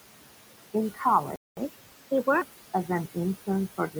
In college, he worked as an intern for the